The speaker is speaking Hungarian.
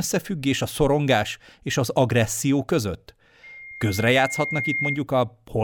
összefüggés a szorongás és az agresszió között? Közrejátszhatnak itt mondjuk a